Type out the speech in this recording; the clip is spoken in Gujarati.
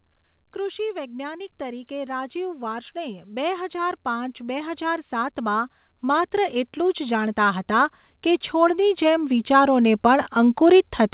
કૃષિ વૈજ્ઞાનિક તરીકે, રાજીવ વાર્ષ્ણેય બે હજાર પાંચ બે હજાર સાતમાં માત્ર એટલું જ જાણતા હતા કે છોડની જેમ વિચારોને પણ અંકુરિત થતાં,